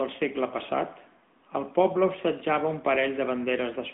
del segle passat, el poble hostatjava un parell de banderes de